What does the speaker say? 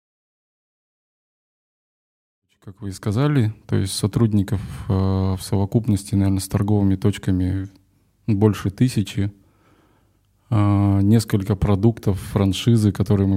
Ну, сейчас порядка 580 точек, как вы и сказали, то есть сотрудников э, в совокупности, наверное, с торговыми точками больше тысячи. Э, несколько продуктов, франшизы, которые мы